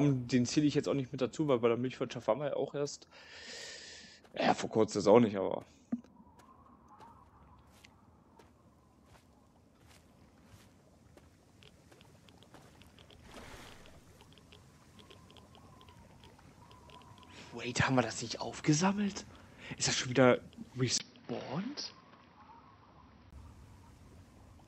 Darum, den zähle ich jetzt auch nicht mit dazu, weil bei der Milchwirtschaft waren wir ja auch erst. Ja, vor kurzem ist auch nicht, aber. Wait, haben wir das nicht aufgesammelt? Ist das schon wieder respawned?